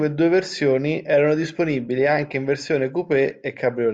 due versioni erano disponibili anche in versione coupé e cabriolet.